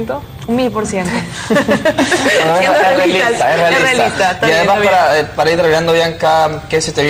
Un mil por ciento. Es realista, Y además eh, para, ir revelando, Bianca, ¿qué se te